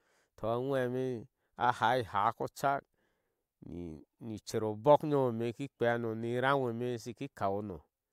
toh ajweme a haa ihaa kochak ni cher obok inyom meme ikin kpili no ni iram eme ishiki kau no